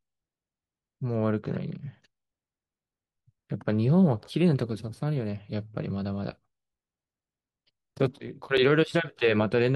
あ、もう悪くないね。やっぱ日本は綺麗なとこたくさんあるよね。やっぱりまだまだ。ちょっと、これいろいろ調べてまた連